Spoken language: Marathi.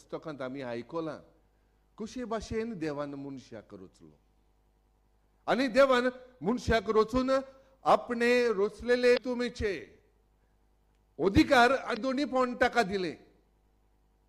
पुस्तकांत आम्ही ऐकला कशे भाशेन देवान मनशाक रचलो आणि देवान मनशाक रचून आपणे रचलेले प्रितुमेचे अधिकार आणि दोनी पण ताका दिले